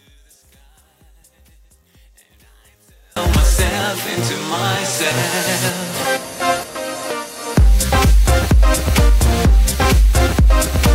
myself.